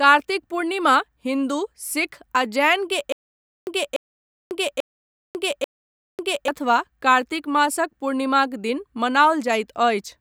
कार्तिक पूर्णिमा हिन्दू, सिख आ जैन के अथवा कार्तिक मासक पूर्णिमाक दिन मनाओल जाइत अछि।